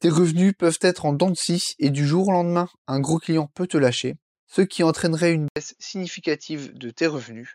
Tes revenus peuvent être en dents de scie et du jour au lendemain, un gros client peut te lâcher, ce qui entraînerait une baisse significative de tes revenus.